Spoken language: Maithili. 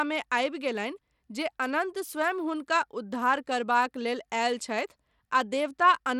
आबि गेलनि जे अनन्त स्वयं हुनका उद्धार करबाक लेल आयल छथि आ देवता